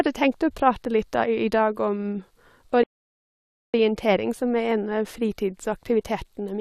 hadde tenkt å prate litt, da, i dag om orientering, som er en av fritidsaktivitetene